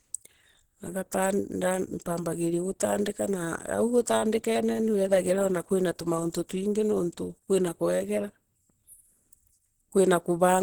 Na mpagibairia gutandika na aau gutandikene no withagira kwi tumauntu twingi nontu kwiria kwegera. kwina kubangania